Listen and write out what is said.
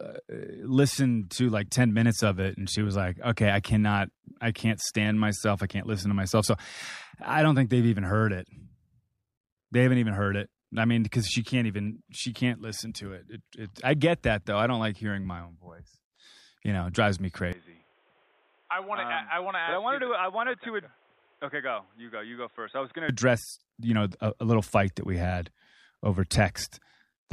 uh, listened to like ten minutes of it, and she was like, "Okay, I cannot, I can't stand myself. I can't listen to myself." So, I don't think they've even heard it. They haven't even heard it. I mean, because she can't even, she can't listen to it. It, it. I get that though. I don't like hearing my own voice. You know, drives me crazy. I want to. Um, I, I want um, to ask. I wanted to. That, I wanted okay, to. Go. Okay, go. You go. You go first. I was going to address, you know, a, a little fight that we had over text